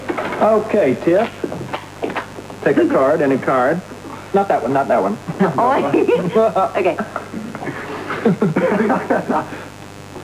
Okay, Tip. Take a card, any card. Not that one, not that one. Not okay.